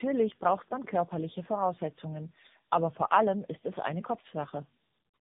Natürlich braucht man körperliche Voraussetzungen, aber vor allem ist es eine Kopfsache.